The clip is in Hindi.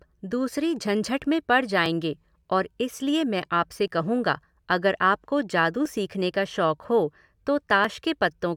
दूसरी झंझट में पड़ जाएंगे और इसलिए मैं आपसे कहूँगा, अगर आपको जादू सीखने का शौक हो तो ताश के पत्तों